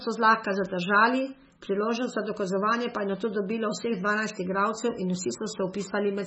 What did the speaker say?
so zlahka zadržali, priložnost za dokazovanje pa je nato dobilo vseh dvanajst igralcev in vsi so se vpisali